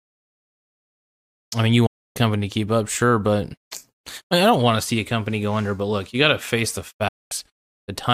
I mean, you company to keep up, sure, but I, mean, I don't want to see a company go under. But look, you got to face the facts. The